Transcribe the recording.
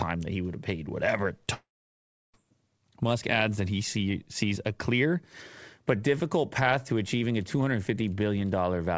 time that he would have paid whatever it Musk adds that he see, sees a clear but difficult path to achieving a $250 billion